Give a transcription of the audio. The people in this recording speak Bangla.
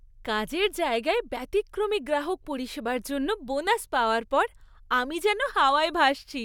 কাজের জায়গায় ব্যতিক্রমী গ্রাহক পরিষেবার জন্য বোনাস পাওয়ার পর আমি যেন হাওয়ায় ভাসছি।